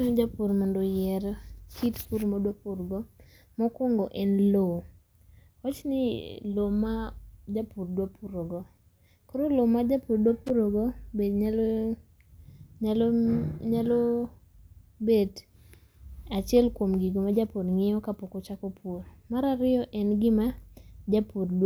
jopur mondo oyier kit pur ma odwa pur go mokuongo en loo, awach ni loo ma japur dwa purogo, koro loo ma japur dwa purogo be nyalo ,nyalo nyalo bet achiel kuom gik ma japur ngiyo kapok ochako puro. Mar ariyo en gima japur dwa